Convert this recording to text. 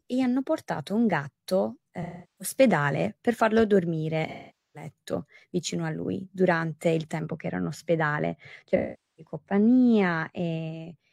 e hanno portato un gatto eh, all'ospedale per farlo dormire letto vicino a lui durante il tempo che era in ospedale, cioè compagnia e,